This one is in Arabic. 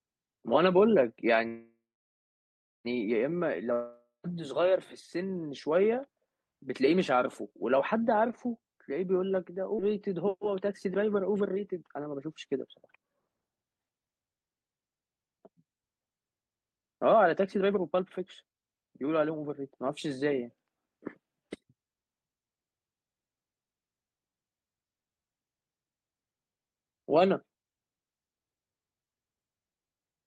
ما انا بقول لك يعني يا اما لو حد صغير في السن شويه بتلاقيه مش عارفه ولو حد عارفه تلاقيه بيقول لك ده اوفر ريتد هو وتاكسي درايفر اوفر ريتد انا ما بشوفش كده اه على تاكسي درايفر وبالب فيكشن بيقولوا عليهم اوفر ريت ما اعرفش ازاي يعني وانا